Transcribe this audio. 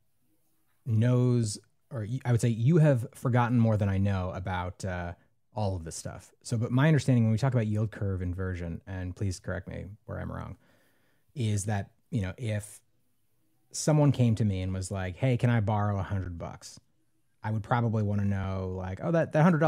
knows or I would say you have forgotten more than I know about uh, all of this stuff. So, but my understanding when we talk about yield curve inversion, and please correct me where I'm wrong, is that you know if someone came to me and was like, "Hey, can I borrow a hundred bucks?" I would probably want to know like, "Oh, that that hundred